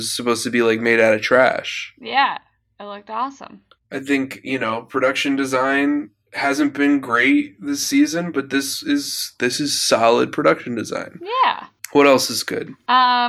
was supposed to be like made out of trash. Yeah, it looked awesome. I think, you know, production design hasn't been great this season, but this is this is solid production design. Yeah. What else is good? Um,